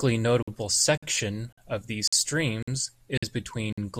notable section of these streams is between